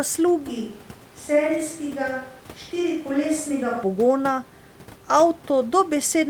zaslugi serijskega štirikolesnega pogona avto dobesedno